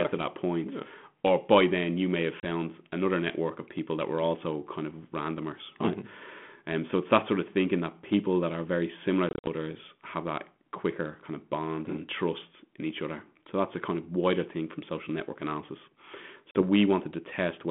get to that point. Yeah. Or by then, you may have found another network of people that were also kind of randomers, right? And mm-hmm. um, so it's that sort of thinking that people that are very similar to others have that quicker kind of bond mm-hmm. and mm. trust in each other. So that's a kind of wider thing from social network analysis. So we wanted to test